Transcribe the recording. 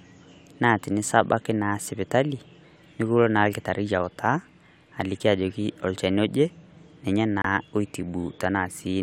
naa tinisabaki naa sipital. Nikiloo naa iltaari autaa aliki ajoki olchani oje ninye naa otibu tana sii